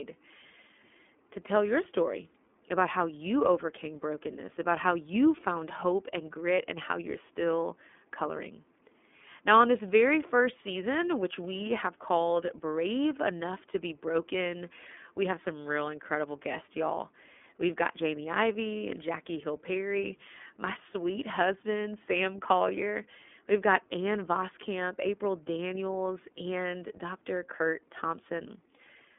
to tell your story about how you overcame brokenness, about how you found hope and grit, and how you're still coloring. Now, on this very first season, which we have called Brave Enough to Be Broken, we have some real incredible guests, y'all. We've got Jamie Ivey and Jackie Hill Perry, my sweet husband, Sam Collier. We've got Ann Voskamp, April Daniels, and Dr. Curt Thompson.